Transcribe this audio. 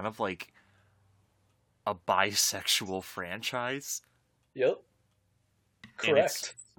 of like a bisexual franchise. Yep. Correct.